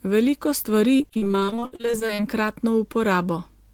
Veliko stvari imamo le za enkratno uporabo.